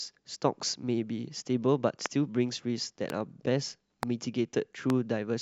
stocks may be stable but still brings risk that are best mitigated through